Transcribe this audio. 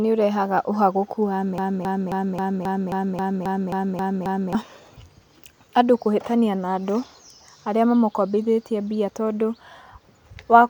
nĩ ũrehaga ũhagũku wa andũ kũhĩtania na andũ arĩa mamukombithĩtie mbia tondũ